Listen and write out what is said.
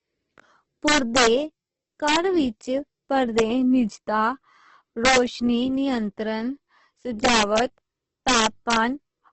پردے کار وچ پردے نِجتا، روشنی دا نیانترن، سجاوٹ، تاپمان سہِتا،